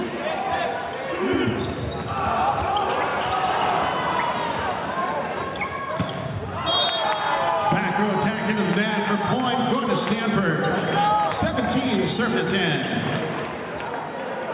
Afro attack into the net for point. Going to Stanford. 17, serving to 10.